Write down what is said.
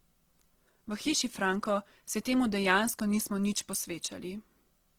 V Hiši Franko se temu dejansko nismo nič posvečali.